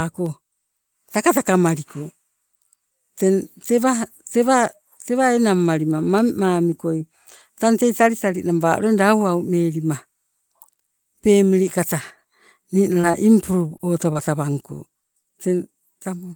takataka maliko. Teng tewa tewa enang malima mamimamikoi tang tei talitali naba loida aumelima pemili kata ninala improve o tawa tawangko, teng tabo.